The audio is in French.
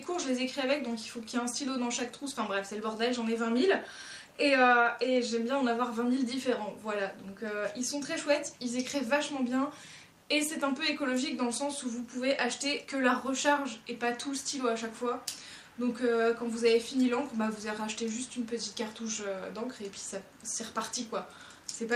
cours, je les écris avec, donc il faut qu'il y ait un stylo dans chaque trousse. Enfin bref, c'est le bordel, j'en ai 20 000. Et, euh, et j'aime bien en avoir 20 000 différents, voilà. Donc euh, ils sont très chouettes, ils écrivent vachement bien. Et c'est un peu écologique dans le sens où vous pouvez acheter que la recharge et pas tout le stylo à chaque fois. Donc euh, quand vous avez fini l'encre, bah, vous avez racheté juste une petite cartouche euh, d'encre et puis c'est reparti quoi. C'est pas